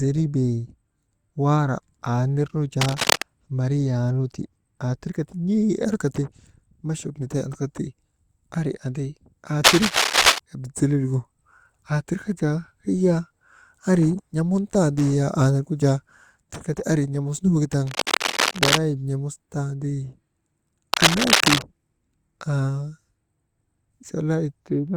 zeribee waara aanirnu jaa mariyanu ti machuk niday andakati anri andi, atirnu jaa ari n̰amuntaa di, aa nirgu jaa tirka ti ari n̰amusn wegitaŋ darayip layik n̰amustaandi, annaa ti, aa salaagik tii